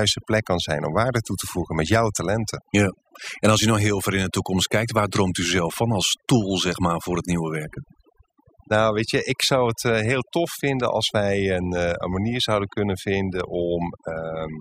juiste plek kan zijn om waarde toe te voegen met jouw talenten. Ja. En als u nou heel ver in de toekomst kijkt, waar droomt u zelf van als tool zeg maar, voor het nieuwe werken? Nou, weet je, ik zou het eh, heel tof vinden als wij een, eh, een manier zouden kunnen vinden om. Ehm,